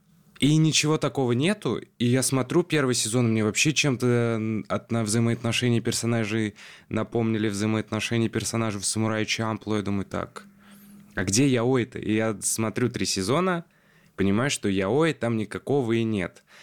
И ничего такого нету. И я смотрю первый сезон, мне вообще чем-то от на взаимоотношения персонажей напомнили взаимоотношения персонажей в «Самурае Чамплу». Я думаю, так, а где я ой-то? И я смотрю три сезона, Понимаешь, что яой там никакого и нет.